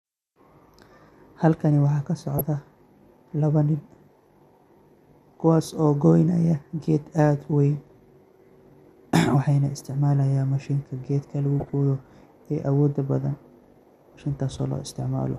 Halkaani waxa kasocdaa lawaa niin kuwwas oo goynaaya geed aad uweyn waxeynaa isticmalayaan mashiinta geedka laguu goyoo ee awodaa badaan mashiintas oo loo isticmaalo